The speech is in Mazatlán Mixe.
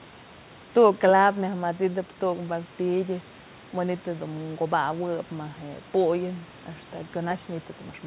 Ku'uk clavo myaj mat'sydëp, tu'uk martillo manytë jedun kubawëp maje'e puyën ëxtë kyunax manytë jedun mëxmaj